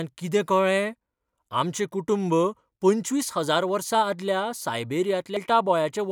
कितें कळ्ळें? आमचें कुटूंब पंचवीस हजार वर्सां आदल्या सायबेरियांतल्या माल्टा बॉयाचें